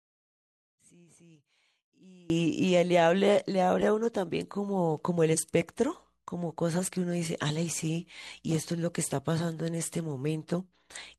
Y, y él le hable- le abre a uno también como, como el espectro, como cosas que uno dice, ala, y sí, y esto es lo que está pasando en este momento.